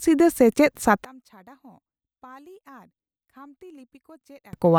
ᱥᱮᱪᱮᱫ ᱥᱟᱛᱟᱢ ᱪᱷᱟᱰᱟ ᱦᱚᱸ ᱯᱟᱹᱞᱤ ᱟᱨ ᱠᱷᱟᱢᱛᱤ ᱞᱤᱯᱤ ᱠᱚ ᱪᱮᱫ ᱟᱠᱚᱣᱟ